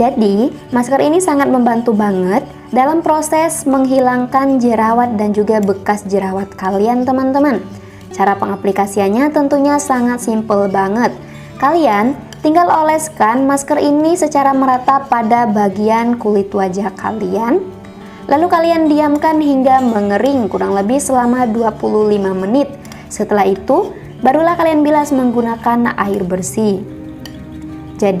jadi masker ini sangat membantu banget dalam proses menghilangkan jerawat dan juga bekas jerawat kalian teman-teman. Cara pengaplikasiannya tentunya sangat simple banget. Kalian tinggal oleskan masker ini secara merata pada bagian kulit wajah kalian. Lalu kalian diamkan hingga mengering kurang lebih selama 25 menit. Setelah itu, barulah kalian bilas menggunakan air bersih.